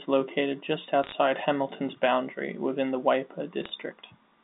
located just outside Hamilton's boundary, within the Waipa District.